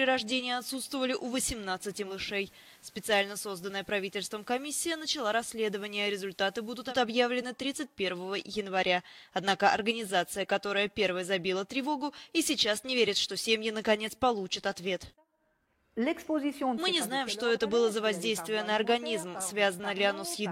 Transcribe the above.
рождении отсутствовали у 18 малышей. Специально созданная правительством комиссия начала расследование, результаты будут объявлены 31 января. Однако организация, которая первой забила тревогу, и сейчас не верит, что семьи наконец получат ответ. Мы не знаем, что это было за воздействие на организм, связано ли оно с